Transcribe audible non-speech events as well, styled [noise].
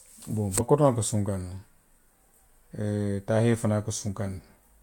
Bow baakotoŋo ka sunkaŋ ne, [hesitation] taahee fanaŋ ka sunkaŋ ne.